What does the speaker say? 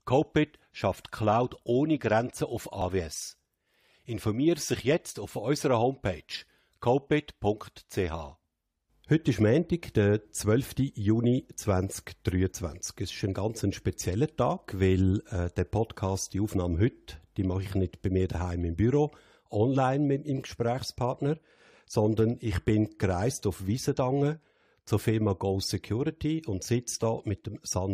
Copit schafft Cloud ohne Grenzen auf AWS. Informiere sich jetzt auf unserer Homepage copit.ch. Heute ist Montag, der 12. Juni 2023. Es ist ein ganz spezieller Tag, weil äh, der Podcast, die Aufnahme heute, die mache ich nicht bei mir daheim im Büro, online mit meinem Gesprächspartner, sondern ich bin gereist auf Wiesendangen, zur Firma Go Security und sitze da mit dem Sandro